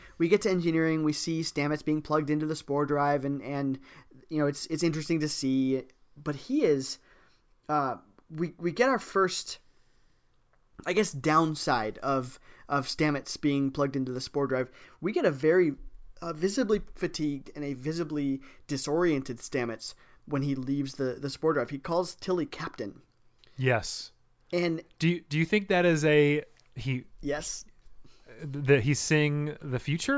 We get to engineering. We see Stamets being plugged into the spore drive, and and you know it's it's interesting to see. But he is, uh, we we get our first, I guess, downside of of Stamets being plugged into the spore drive. We get a very a visibly fatigued and a visibly disoriented Stamets when he leaves the the spore drive. He calls Tilly captain. Yes. And do you, do you think that is a he? Yes. That he's seeing the future.